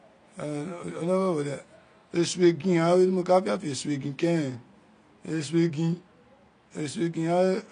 e so egin keren eso egin